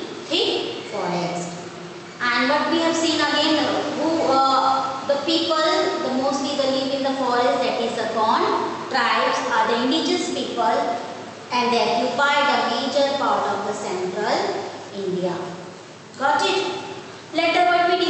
thick forests we have seen again who uh, the people, the mostly the live in the forest that is the corn tribes are the indigenous people and they occupy the major part of the central India. Got it? Later what we